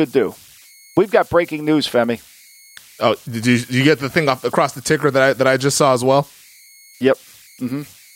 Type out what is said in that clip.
do. We've got breaking news, Femi. Oh, did you, did you get the thing off across the ticker that I that I just saw as well? Yep. Mm-hmm.